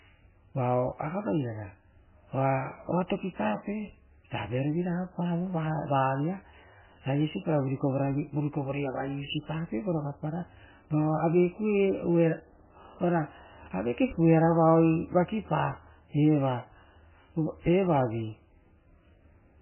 Vao agavairara oa tokipaiveira, ravearo vira avapavio, ra esara vuri kovoroia va purapape vao are kuie vaoi vakipa era vi.